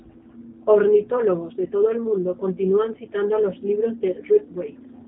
Ornitólogos de todo el mundo continúan citando los libros de Ridgway